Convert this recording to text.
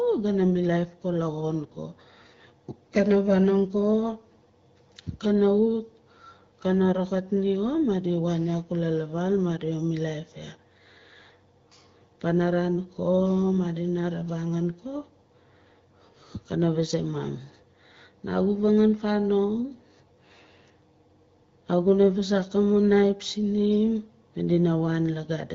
gana milaif la xon ko kana vanong ko kana wut kana raxat ni xo madi waan ya kula lavaal madi milaif ya panaran ko madina ravangun ko kana vazae mum nagu vangan fanong naguna vaazak amun knife sinim madina waan la garden